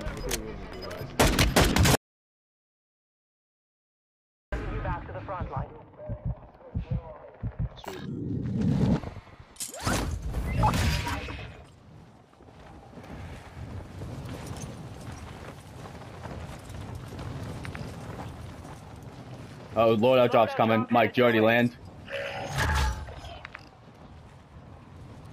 you back to the front line. Oh, Lord, drop's coming. Mike, do you already land?